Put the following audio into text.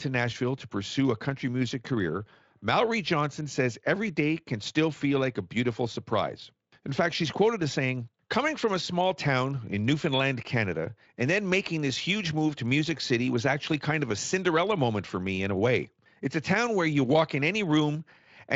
to Nashville to pursue a country music career, Mallory Johnson says every day can still feel like a beautiful surprise. In fact, she's quoted as saying, Coming from a small town in Newfoundland, Canada, and then making this huge move to Music City was actually kind of a Cinderella moment for me in a way. It's a town where you walk in any room